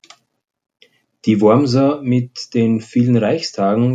Die Wormser mit den vielen Reichstagen